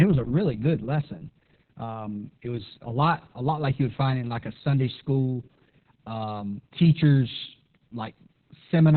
it was a really good lesson um, it was a lot a lot like you would find in like a sunday school um, teachers like seminar